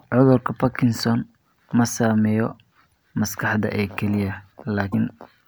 Cudurka Parkinson ma saameeyo maskaxda oo kaliya, laakiin